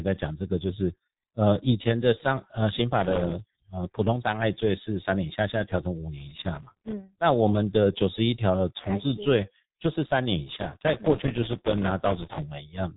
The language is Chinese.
在讲这个，就是呃，以前的伤呃刑法的呃普通伤害罪是三年以下，现在调成五年以下嘛。嗯，那我们的九十一条的重置罪就是三年以下，在过去就是跟拿刀子捅人一样，